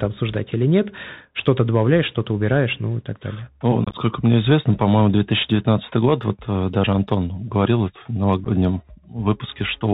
обсуждать или нет, что-то добавляешь, что-то убираешь, ну и так далее. О, насколько мне известно, по-моему, 2019 год, вот э, даже Антон говорил в новогоднем выпуске, что у